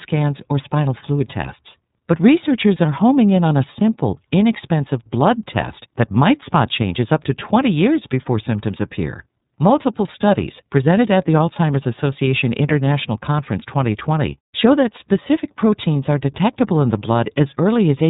scans or spinal fluid tests. But researchers are homing in on a simple, inexpensive blood test that might spot changes up to 20 years before symptoms appear. Multiple studies presented at the Alzheimer's Association International Conference 2020 show that specific proteins are detectable in the blood as early as